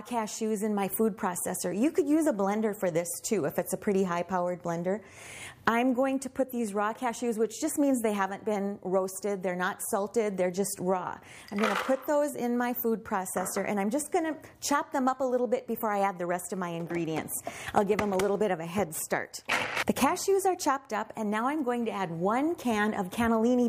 cashews in my food processor. You could use a blender for this too, if it's a pretty high-powered blender. I'm going to put these raw cashews, which just means they haven't been roasted, they're not salted, they're just raw. I'm gonna put those in my food processor, and I'm just gonna chop them up a little bit before I add the rest of my ingredients. I'll give them a little bit of a head start. The cashews are chopped up, and now I'm going to add one can of cannellini